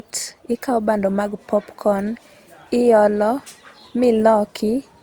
ikawo bando mag popcorn iolo miloki